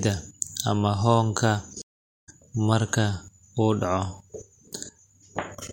ama hoonka marka uu kaco.